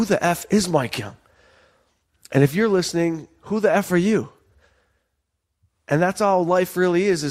the F is Mike Young. And if you're listening, who the F are you? And that's all life really is,